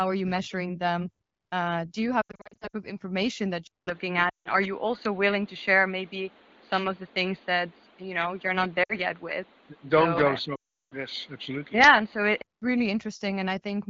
How are you measuring them? Uh, do you have the right type of information that you're looking at? are you also willing to share maybe some of the things that, you know, you're not there yet with? Don't so, go so Yes, absolutely. Yeah. And so it, it's really interesting. And I think